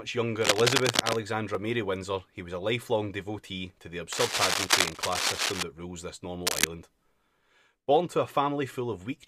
much younger Elizabeth Alexandra Mary Windsor, he was a lifelong devotee to the absurd pageantry and class system that rules this normal island. Born to a family full of weak